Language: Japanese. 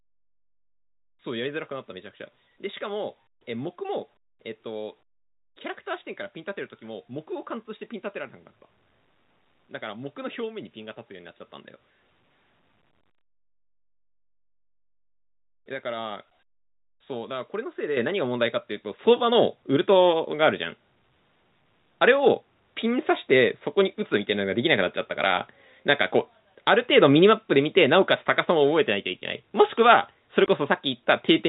そう、やりづらくなった、めちゃくちゃ。で、しかも、え、目も、えっと、キャラクター視点からピン立てるときも、目を貫通してピン立てられなくなった。だから、目の表面にピンが立つようになっちゃったんだよ。えだから、そう、だからこれのせいで何が問題かっていうと、相場のウルトがあるじゃん。あれをピン刺して、そこに打つみたいなのができなくなっちゃったから、なんかこう、ある程度ミニマップで見て、なおかつ高さも覚えてないといけない。もしくは、それこそさっき言った定点